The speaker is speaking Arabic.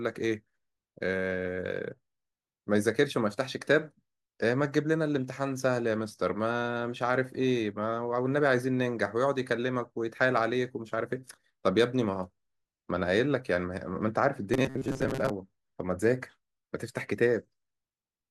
لك ايه آه، ما يذاكرش وما يفتحش كتاب آه، ما تجيب لنا الامتحان سهل يا مستر ما مش عارف ايه ما والنبي عايزين ننجح ويقعد يكلمك ويتحايل عليك ومش عارف ايه طب يا ابني ما هو ما انا قايل لك يعني ما, هي- ما انت عارف الدنيا هتمشي ازاي من الاول طب ما تذاكر ما تفتح كتاب